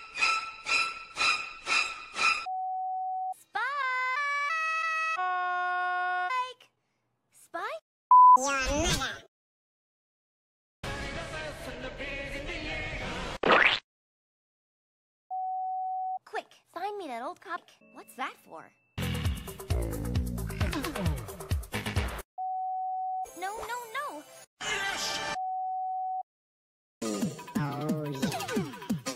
Spike. Spike. Quick, find me that old cop. What's that for? No, no, no! Yes! Oh, yeah.